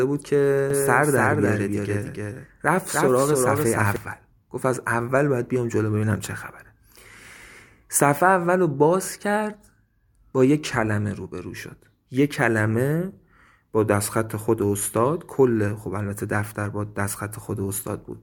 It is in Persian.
بود که سر در بیاره دیگه رفت سراغ صفحه اول گفت از اول باید بیام جلو ببینم چه خبره صفحه اول رو باز کرد با یک کلمه روبرو شد یه کلمه با دستخط خود استاد کل خب البته دفتر با دستخط خود استاد بود